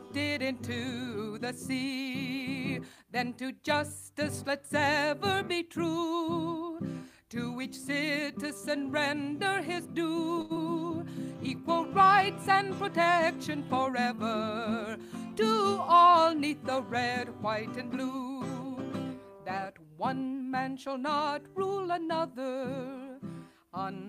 it into the sea. Then to justice let's ever be true, to each citizen render his due, equal rights and protection forever, to all neath the red, white, and blue. That one man shall not rule another